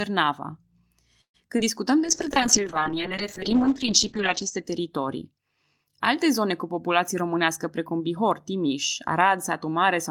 Târnava. Când discutăm despre Transilvania, ne referim în principiu la aceste teritorii. Alte zone cu populații românească, precum Bihor, Timiș, Arad, Satu Mare sau